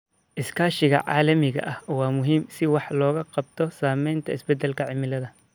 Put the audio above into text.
Iskaashiga caalamiga ah waa muhiim si wax looga qabto saameynta isbeddelka cimilada.